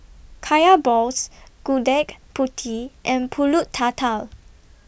Kaya Balls Gudeg Putih and Pulut Tatal